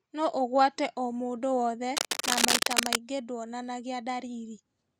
Noũgwate o mũndũ wothe, na maita maingĩ nduonanagia ndariri